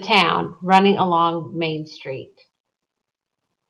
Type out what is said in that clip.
town, running along Main Street.